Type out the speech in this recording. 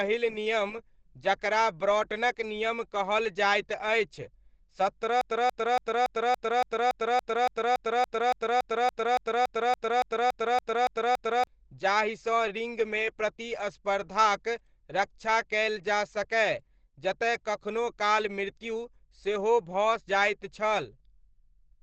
पहिल नियम जकरा ब्रॉटनक नियम कहल जाइत अछि सत्रह जाहिसँ रिङ्गमे प्रतिस्पर्धाक रक्षा कयल जा सकय जतय कखनो काल मृत्यु सेहो भऽ जाइत छल।